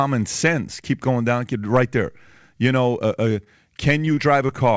common sense. Keep going down, keep right there. You know, uh, uh, can you drive a car?